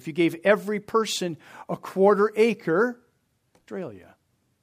If you gave every person a quarter acre, Australia.